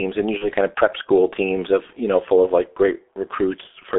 teams and usually kind of prep school teams of you know full of like great recruits for